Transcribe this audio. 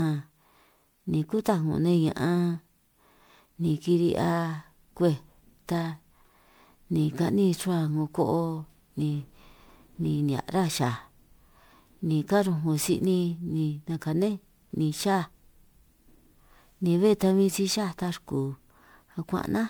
ni kutaj 'ngo nne ña'an, ni kiri'hia kwej ta ni ka'nín ruhua 'ngo ko'o ni ni nihia' xaj, ni karunj 'ngo si'nin ni ka'anj kane ni xaj ni bé ta huin si xaj ta ruku akuan' 'naj.